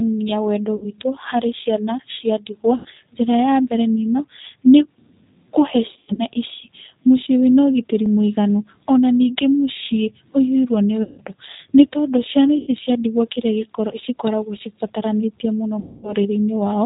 wendo witũ harĩ ciana cia ndigwa. Njĩra ya mbere nĩ ĩno, nĩ kũhe ciana ici mũciĩ wĩna ũgitĩri mũiganu, ona ningĩ mũciĩ wĩihũirwo nĩ wendo, nĩtondũ ciana cia ndigwa kĩrĩa gĩkoragwo cikoragwo cibataranĩtie mũno mũtũrĩre-inĩ wao